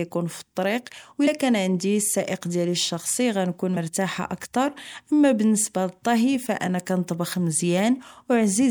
تيكون فالطريق ولا كان عندي السائق ديالي الشخصي غنكون مرتاحة اكتر اما بالنسبة للطهي فانا كنطبخ مزيان و عزيز